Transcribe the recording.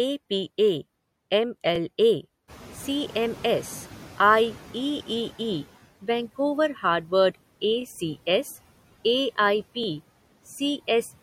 A P A, M L A, C M S, I E E E, Vancouver Harvard A C S, A I P, C S